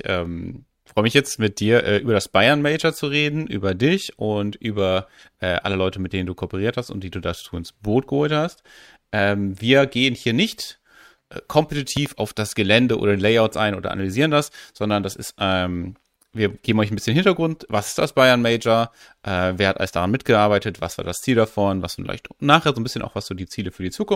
ähm, freue mich jetzt mit dir äh, über das Bayern Major zu reden, über dich und über äh, alle Leute, mit denen du kooperiert hast und die du dazu ins Boot geholt hast. Ähm, wir gehen hier nicht äh, kompetitiv auf das Gelände oder Layouts ein oder analysieren das, sondern das ist ähm, wir geben euch ein bisschen Hintergrund. Was ist das Bayern Major? Äh, wer hat alles daran mitgearbeitet? Was war das Ziel davon? Was vielleicht nachher so ein bisschen auch, was so die Ziele für die Zukunft?